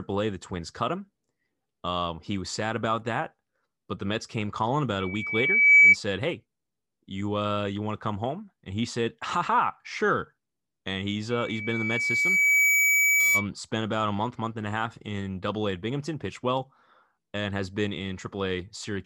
AAA, the Twins cut him. Um, he was sad about that, but the Mets came calling about a week later and said, "Hey, you uh, you want to come home?" And he said, "Haha, sure." And he's uh, he's been in the Mets system. Um, spent about a month, month and a half in Double A at Binghamton, pitched well, and has been in AAA Syracuse